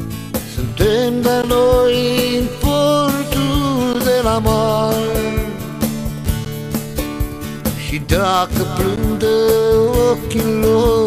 Suntem de noi în portul de la mar Și dacă plâng ochii lor